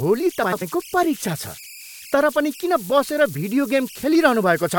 भोलि तपाईँको परीक्षा छ तर पनि किन बसेर भिडियो गेम खेलिरहनु भएको छ